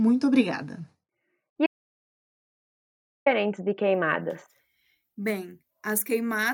muito obrigada. diferentes de queimadas? Bem, as queimadas,